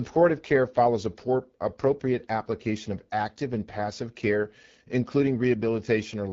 Supportive care follows appropriate application of active and passive care, including rehabilitation or